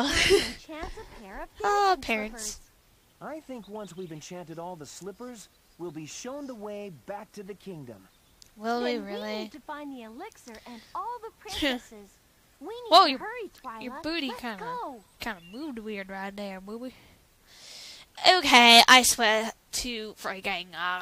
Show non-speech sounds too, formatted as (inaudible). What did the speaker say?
(laughs) oh, parents. I think once we've enchanted all the slippers, we'll be shown the way back to the kingdom. Will we really? We need to find the elixir and all the (laughs) princesses. Whoa, your, hurry, your booty kind of kind of moved weird right there, booby. Okay, I swear to freaking.